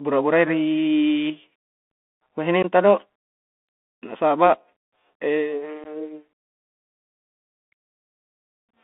bura-burai ri bahineng ta do na saba'